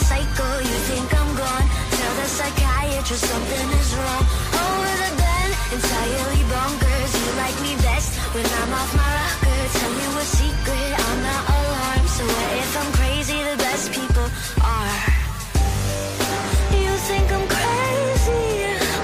psycho, you think I'm gone Tell the psychiatrist something is wrong Over the bend, entirely bonkers You like me best when I'm off my rocker Tell you a secret